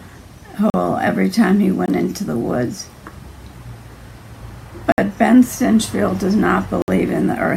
hole every time he went into the woods. But Ben Stinchfield does not believe in the earth